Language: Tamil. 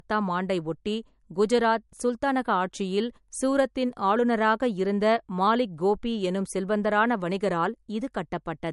பத்தாம் ஆண்டை ஒட்டி குஜராத் சுல்தானக ஆட்சியில் சூரத்தின் ஆளுநராக இருந்த மாலிக் கோபி எனும் செல்வந்தரான வணிகரால் இது கட்டப்பட்டது.